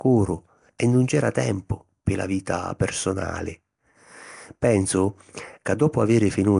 scuru e nun c’èra tempu pi la vita personali. Pensu ca dopu aviri finutu